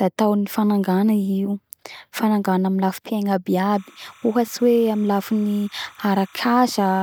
da tao ny fanangana i io fanangana amy lafy piaigna aby aby ohatys hoe amy lafiny arakasa